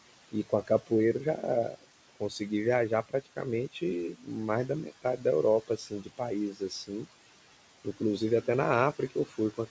E com a capoeira já consegui viajar praticamente mais da metade da Europa, assim, de países assim. Inclusive até na África eu fui com a